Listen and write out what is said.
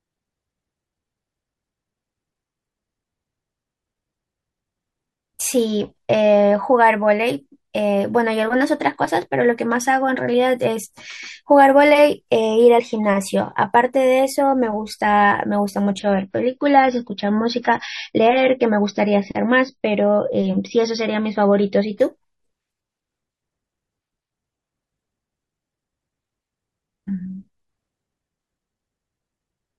Sí, eh, jugar vóley. eh, bueno, y algunas otras cosas, pero lo que más hago en realidad es jugar vóley e ir al gimnasio. Aparte de eso, me gusta, me gusta mucho ver películas, escuchar música, leer, que me gustaría hacer más, pero eh, sí, esos serían mis favoritos. ¿Y tú? Mm.